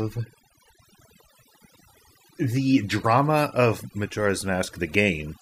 the drama of Majora's Mask, the game,